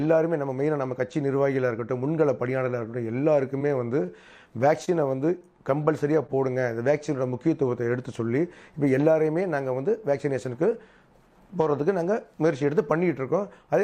எல்லாருமே நம்ம மெயினாக நம்ம கட்சி நிர்வாகிகளாக இருக்கட்டும் முன்கள பணியாளர்களாக இருக்கட்டும் எல்லாருக்குமே வந்து வேக்சினை வந்து கம்பல்சரியாக போடுங்க இந்த வேக்சினோட முக்கியத்துவத்தை எடுத்து சொல்லி இப்போ எல்லாரையுமே நாங்கள் வந்து வேக்சினேஷனுக்கு போகிறதுக்கு நாங்கள் முயற்சி எடுத்து பண்ணிகிட்டு இருக்கோம் அதே